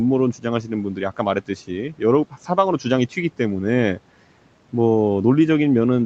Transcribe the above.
음모론 주장하시는 분들이 아까 말했듯이 여러 사방으로 주장이 튀기 때문에 뭐 논리적인 면은